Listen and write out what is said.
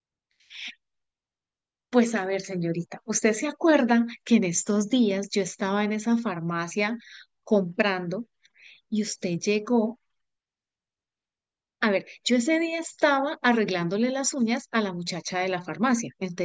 Pues a ver, señorita, ¿usted se acuerda que en estos días yo estaba en esa farmacia comprando y usted llegó? A ver, yo ese día estaba arreglándole las uñas a la muchacha de la farmacia, entonces